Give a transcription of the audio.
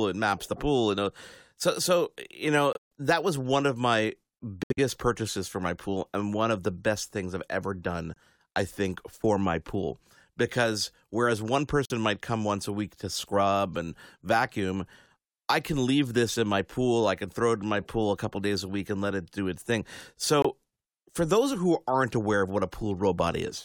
it maps the pool, and uh, so so you know that was one of my biggest purchases for my pool and one of the best things I've ever done, I think, for my pool. Because whereas one person might come once a week to scrub and vacuum, I can leave this in my pool. I can throw it in my pool a couple days a week and let it do its thing. So, for those who aren't aware of what a pool robot is,